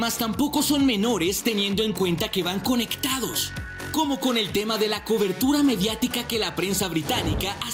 tampoco son menores teniendo en cuenta que van conectados, como con el tema de la cobertura mediática que la prensa británica